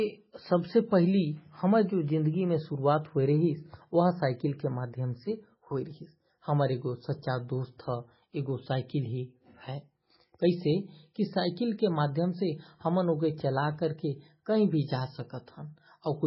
जो सबसे पहला शुरुआत होय रहीस ओहर साइकिल ले हुए रहीस। हमर एक हो सच्चा दोस्त हर साइकिल हर हे है। कोई भी समान ले उमा जा सकत ही और पैदल से अच्छा साइकिल में ही जाना अच्छा